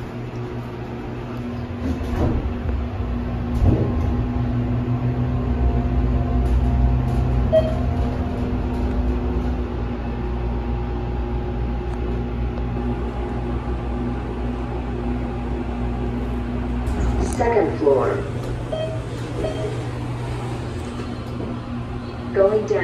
Second floor. Going